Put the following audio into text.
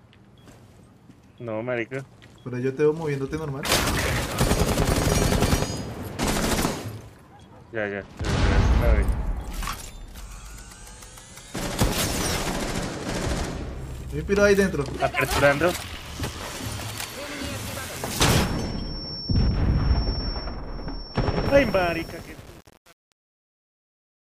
No, marica. Pero yo te veo moviéndote normal. Ya, ya. ya, Me Hay un piro ahí dentro. Aperturando. Ay, marica, que tú, tú tan perro, hijo de puta, weón.